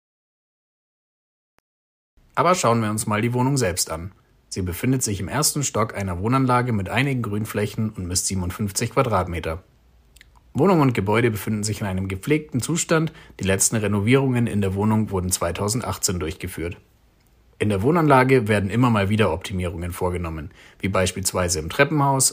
sich ebenfalls in naher Umgebung. Aber schauen wir uns mal die Wohnung selbst an. Sie befindet sich im ersten Stock einer Wohnanlage mit einigen Grünflächen und misst 57 Quadratmeter. Wohnung und Gebäude befinden sich in einem gepflegten Zustand. Die letzten Renovierungen in der Wohnung wurden 2018 durchgeführt. In der Wohnanlage werden immer mal wieder Optimierungen vorgenommen, wie beispielsweise im Treppenhaus,